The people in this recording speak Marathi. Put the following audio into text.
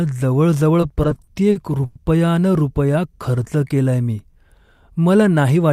जवळजवळ प्रत्येक रुपया न रुपया खर्च केलाय मी. मला नाही